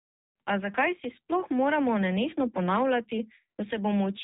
A zakaj si sploh moramo nenehno ponavljati, da se bomo